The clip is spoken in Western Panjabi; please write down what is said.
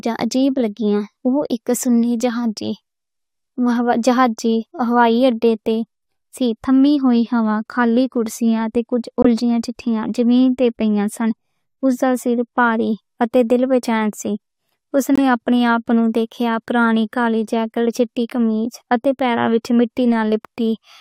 عجیب لگیاں ہن۔ اوہ اک سنّی جہانجی جہانجی ہوائی اڈے تے سی، تھمی ہوئی ہوا، خالی کرسیاں۔ تے کجھ الجھیئاں، اوس نے اپنی آپ نوں ویکھیا، پرانی کالی جیکٹ، چٹی کمیچ۔ اتھے پیراں وچ مٹی نال لپٹی